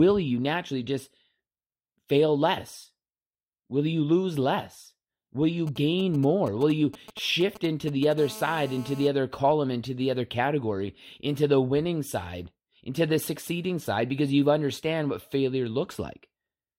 will you naturally just fail less? Will you lose less? Will you gain more? Will you shift into the other side, into the other column, into the other category, into the winning side, into the succeeding side, because you understand what failure looks like.